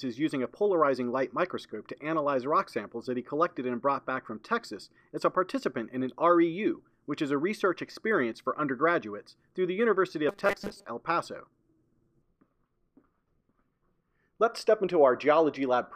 is using a polarizing light microscope to analyze rock samples that he collected and brought back from Texas as a participant in an REU, which is a research experience for undergraduates through the University of Texas, El Paso. Let's step into our Geology Lab